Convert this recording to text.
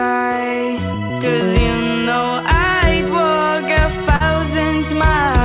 by? Cause you know I